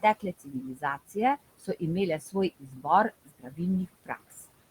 pretekle civilizacije so imele svoj izbor zdravilnih praks.